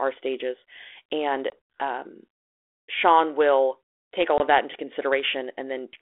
our stages. And um, Sean will take all of that into consideration and then